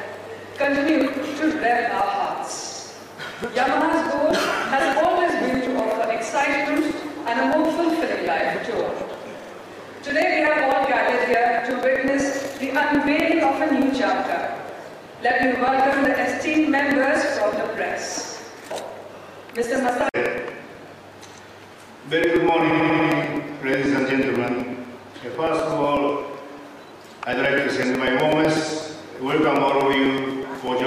continued to rev our hearts. Yamaha's goal has always been to offer excitement and a more fulfilling life to all. Today we have all gathered here to witness the unveiling of a new chapter. Let me welcome the esteemed members from the press. Mr. Masai. Very good morning, ladies and gentlemen. First of all, I'd like to send my warmest welcome all of you for